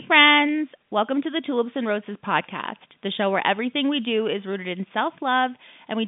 friends! Welcome to the Tulips and Roses podcast, the show where everything we do is rooted in self love, and we